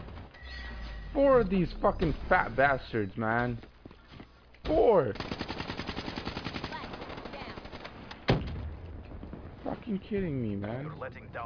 Four of these fucking fat bastards, man. Four! Fucking kidding me, man. You're letting down